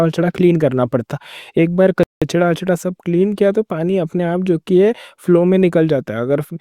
کچڑا کلین کرنا پڑتا۔ ایک بار کچڑا کچڑا ساف کلین کیا تو پانی اپنے آپ فلو میں نکل جاتا۔ اگر